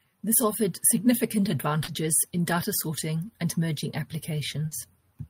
This offered significant advantages in data sorting and merging applications.